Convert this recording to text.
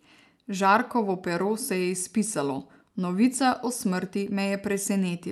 Žarkovo pero se je izpisalo, novica o smrti me je presenetila.